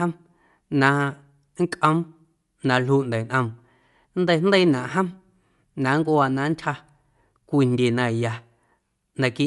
jom na nncꞌoom na ljuꞌ ndeiꞌnꞌoom, nnteijndeiinaꞌ na jom na nncuaa na nntyja cwii ndye na ya naquiiꞌ